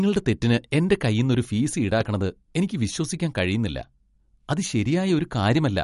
നിങ്ങളുടെ തെറ്റിന് എന്റെ കയ്യിന്ന് ഒരു ഫീസ് ഈടാക്കണത് എനിക്ക് വിശ്വസിക്കാൻ കഴിയുന്നില്ല. അത് ശരിയായ ഒരു കാര്യമല്ല